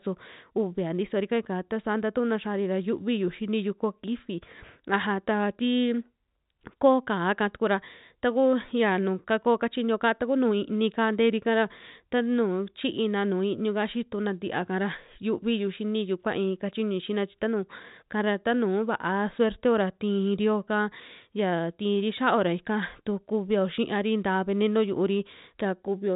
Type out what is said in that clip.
su uvia ntisori kayaka tasaa ntauna xiari ra xiuviyu xinuyu koj kifi, aja ta tii kojo ka'á ka tukura tuku yaa nu kakuo kachiñuo ka takunu i'ika nteri'ka ra ta nuu chiina, nuu iñuka xituna ntiiya'ka ra xiuviyu xiniyu kuai kachiñui xiina chi tanu kara, tanuu vaá suerteo ra tiirio ka, ya tiiri xia'ao ra ika tu kuvio xiiari nta veneno yu'uri ta kuvio